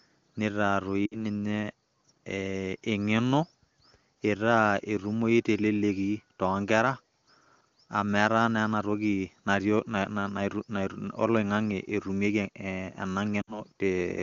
neitaa dii ninye engeno, itaa etumoyu telelki too nkera, amu etaa naa ena toki oloin'g'ang'e eitumiae